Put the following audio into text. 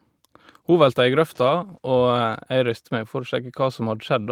Hun velta i grøfta, og jeg reiste meg for å sjekke hva som hadde skjedd, da.